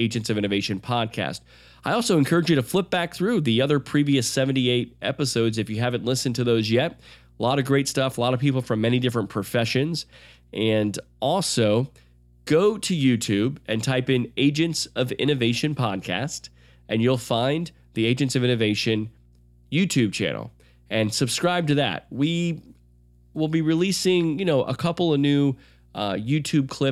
Agents of Innovation podcast. I also encourage you to flip back through the other previous 78 episodes if you haven't listened to those yet. A lot of great stuff, a lot of people from many different professions. And also, go to YouTube and type in Agents of Innovation Podcast, and you'll find the Agents of Innovation YouTube channel and subscribe to that. We we'll be releasing, you know, a couple of new uh, YouTube